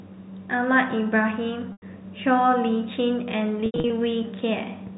Ahmad Ibrahim Siow Lee Chin and Lim Wee Kiak